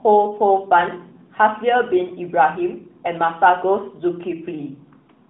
Ho Poh Fun Haslir Bin Ibrahim and Masagos Zulkifli